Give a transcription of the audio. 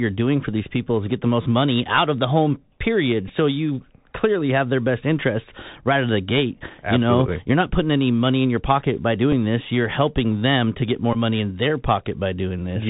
you're doing for these people is get the most money out of the home. Period. So you clearly have their best interest right out of the gate. Absolutely. You know, you're not putting any money in your pocket by doing this. You're helping them to get more money in their pocket by doing this.